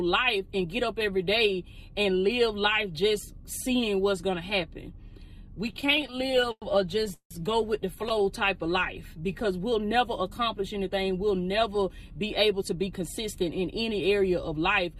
life and get up every day and live life just seeing what's going to happen we can't live a just go with the flow type of life because we'll never accomplish anything. We'll never be able to be consistent in any area of life